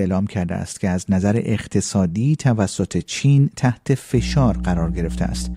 اعلام کرده است که از نظر اقتصادی توسط چین تحت فشار قرار گرفته است